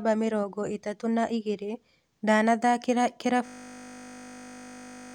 mĩrongo ĩtatũ na igĩrĩ ndanathakĩra kĩrabu